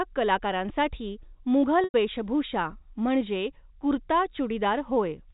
कलाकारांसाठी मुघल वेशभूषा म्हणजे कुर्ता चुडीदार होय.